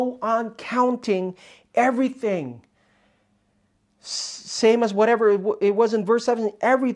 on counting everything. Same as whatever it, it was in verse 7